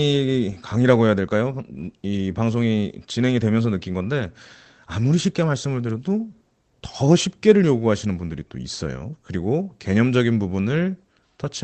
강의 강의라고 해야 될까요? 이 방송이 진행이 되면서 느낀 건데 아무리 쉽게 말씀을 드려도 더 쉽게를 요구하시는 분들이 또 있어요. 그리고 개념적인 부분을 터치하지